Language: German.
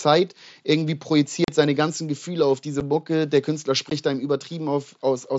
Zeit, irgendwie projiziert seine ganzen Gefühle auf diese Bucke. Der Künstler spricht einem übertrieben auf, aus, aus